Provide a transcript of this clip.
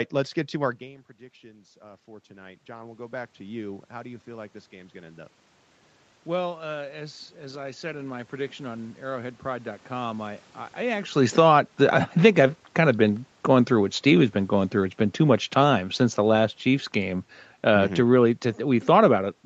right, let's get to our game predictions uh, for tonight. John, we'll go back to you. How do you feel like this game's going to end up? Well, uh, as as I said in my prediction on arrowheadpride.com, I I actually thought that, I think I've kind of been going through what Steve has been going through. It's been too much time since the last Chiefs game uh, mm-hmm. to really to we thought about it way too